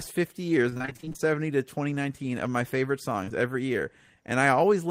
50 years, 1970 to 2019, of my favorite songs every year. And I always